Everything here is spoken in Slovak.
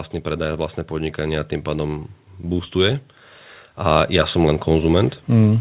vlastný predaj a vlastné podnikanie a tým pádom boostuje. A ja som len konzument. Mm.